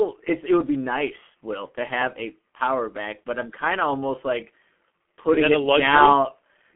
it's it would be nice, Will, to have a power back, but I'm kind of almost like putting it down.